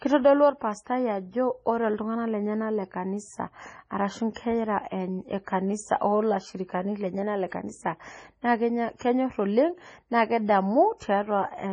Kitodolu orpastai ajo ore iltung'anak lenyanak le kanisa arashu nkera e kanisa olashirikani lenyanak le kanisa, na kenyor oleng, na kedamu, tiatua